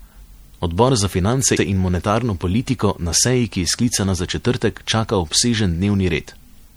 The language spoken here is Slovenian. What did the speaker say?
Odbor za finance in monetarno politiko na seji, ki je sklicana za četrtek, čaka obsežen dnevni red.